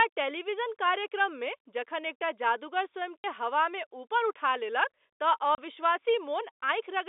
television कार्यक्रममे जखन एकटा जादूगर स्वयँकेँ हवामे उपर उठा लेलक तँ अविश्वासी मोन आँखि रगड़ि